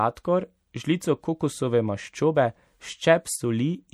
sladkor, žlico kokosove maščobe, ščep soli